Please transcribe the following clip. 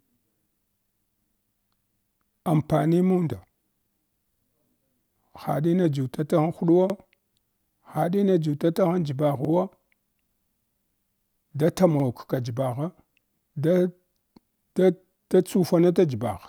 ampanimunda hadina yuta taghn huduwo hadina juda tagha jibaghwo da tamoka jibagho da da tsufanala jibagh